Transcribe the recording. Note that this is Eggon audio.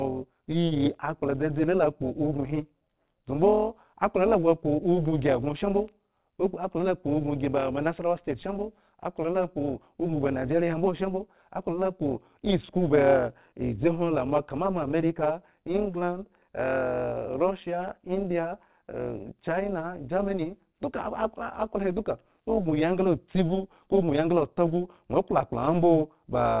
oyi akplo dzadzi la lakpo ubinhi dzumbo akpla la gŋo okpoibin gi egŋo shambo koko akpla la kpo ubin giba nasarawa state shambo koko akpla la kpo ubin ba nigeriya hembo shambo, akpla lakpo isku ba idzi hwon lamo kama mo amarika. Englad, rushiya, india. achina germany̱ duka akplo akpla duka ogŋo yi engla tsi gu ŋga gŋo yi engla ota gu ŋwo klo akplaŋha mbo ba